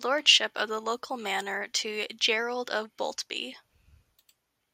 Lordship of the local manor to "Gerald of Boltby".